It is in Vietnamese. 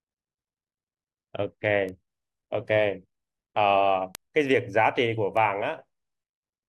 ok ok Ờ, cái việc giá trị của vàng á